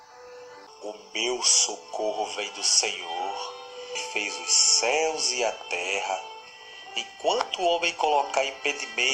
O meu socorro vem do Senhor, fez os céus e a terra. Enquanto o homem colocar impedimentos,